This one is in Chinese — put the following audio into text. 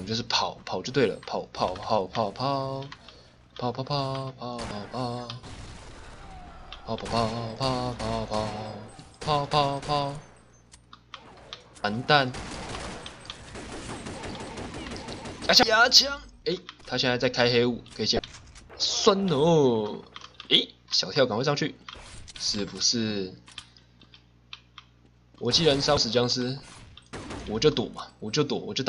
们就是跑跑就对了，跑跑跑跑跑。跑跑跑跑跑跑，跑跑跑跑跑跑跑跑跑，完蛋！压枪压枪！哎，他现在在开黑雾，可以先酸哦！哎，小跳，赶快上去！是不是？我既然杀死僵尸，我就躲嘛，我就躲，我就